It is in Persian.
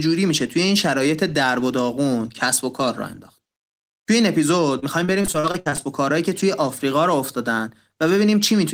جوری میشه توی این شرایط درب و داغون کسب و کار را انداخت توی این اپیزود میخوایم بریم سراغ کسب و کارهایی که توی آفریقا را افتادن و ببینیم چی میتونیم